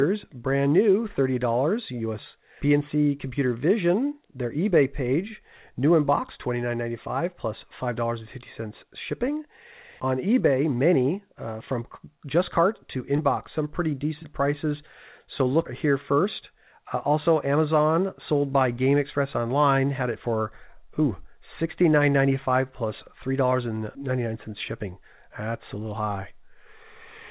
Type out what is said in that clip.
brand new, $30, US. PNC Computer Vision, their eBay page, New in box, twenty nine ninety five plus $5.50 shipping. On eBay, many uh, from just cart to inbox, some pretty decent prices. So look here first. Uh, also, Amazon sold by Game Express Online had it for ooh sixty nine ninety five plus three dollars and ninety nine cents shipping. That's a little high.